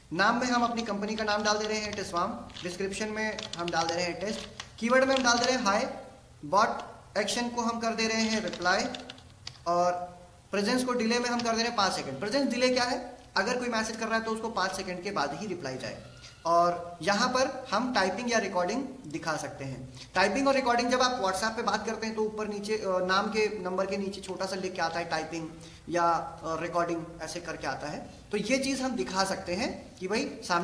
नाम में हम अपनी कंपनी का नाम डाल दे रहे हैं टेस्वाम डिस्क्रिप्शन में हम डाल दे रहे हैं टेस्ट कीवर्ड में हम डाल दे रहे हैं हाई बॉट एक्शन को हम कर दे रहे हैं रिप्लाई और प्रेजेंस को डिले में हम कर दे रहे हैं पाँच सेकेंड प्रेजेंस डिले क्या है अगर कोई मैसेज कर रहा है तो उसको पाँच सेकेंड के बाद ही रिप्लाई जाए और यहाँ पर हम टाइपिंग या रिकॉर्डिंग दिखा सकते हैं टाइपिंग और रिकॉर्डिंग जब आप व्हाट्सएप पे बात करते हैं तो ऊपर नीचे नाम के नंबर के नीचे छोटा सा लिख के आता है टाइपिंग या रिकॉर्डिंग ऐसे करके आता है तो ये चीज़ हम दिखा सकते हैं कि भाई सामने